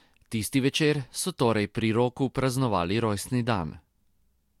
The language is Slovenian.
Tisti večer so torej pri Roku praznovali rojstni dan.